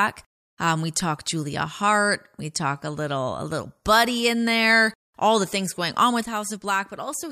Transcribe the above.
Black. Um, we talk Julia Hart. We talk a little, a little buddy in there. All the things going on with House of Black, but also